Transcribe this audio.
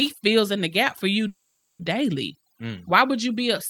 fills in the gap for you daily. Mm. Why would you be upset